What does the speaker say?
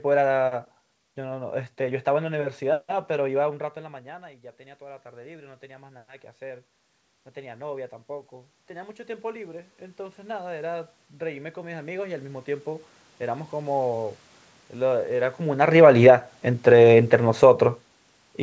era, yo no, no, este, yo estaba en la universidad, pero iba un rato en la mañana y ya tenía toda la tarde libre, no tenía más nada que hacer, no tenía novia tampoco, tenía mucho tiempo libre, entonces nada, era reírme con mis amigos y al mismo tiempo éramos como, lo- era como una rivalidad entre, entre nosotros